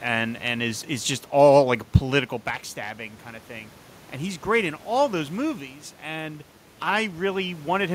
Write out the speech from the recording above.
and and is is just all like political backstabbing kind of thing. And he's great in all those movies, and I really wanted